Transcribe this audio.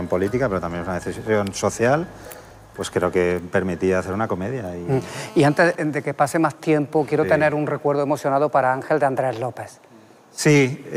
política, pero también es una decisión social, pues creo que permitía hacer una comedia. Y, mm. antes de que pase más tiempo, quiero tener un recuerdo emocionado para Ángel de Andrés López. Sí,